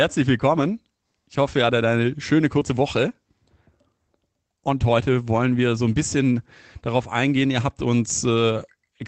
herzlich willkommen. Ich hoffe, ihr hattet eine schöne kurze Woche. Und heute wollen wir so ein bisschen darauf eingehen. Ihr habt uns äh,